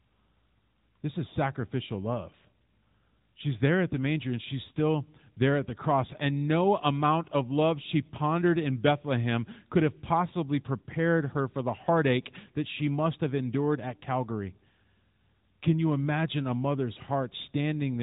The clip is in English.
This is sacrificial love. She's there at the manger, and she's still there at the cross. And no amount of love she pondered in Bethlehem could have possibly prepared her for the heartache that she must have endured at Calvary. Can you imagine a mother's heart standing